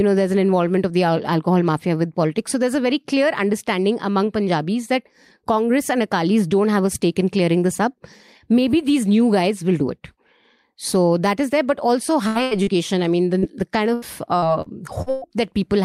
know there's an involvement of the al- alcohol mafia with politics so there's a very clear understanding among punjabis that congress and akalis don't have a stake in clearing this up maybe these new guys will do it so that is there but also higher education i mean the, the kind of uh, hope that people